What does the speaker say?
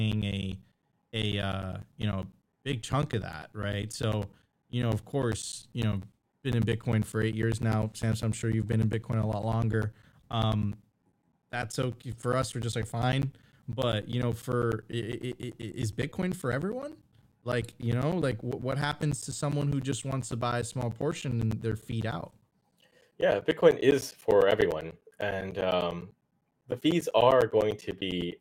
paying a a uh, you know big chunk of that, right? So you know, of course, you know, been in Bitcoin for eight years now, Sam. So I'm sure you've been in Bitcoin a lot longer. Um, that's okay for us. We're just like fine, but you know, for is Bitcoin for everyone? Like you know, like what happens to someone who just wants to buy a small portion and their feet out? Yeah, Bitcoin is for everyone, and um, the fees are going to be